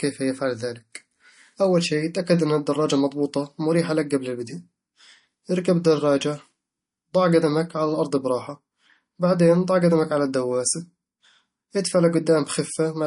كيف يفعل ذلك. أول شي، تأكد إن الدراجة مضبوطة ومريحة لك قبل البدء اركب الدراجة وضع قدمك على الأرض براحه، وبعدين ضع قدمك على الدواسة ادفع قدام بخفة مع